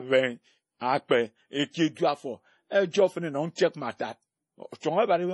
abe kpe ekidu afor ejoer fene nontek matad chonge ebari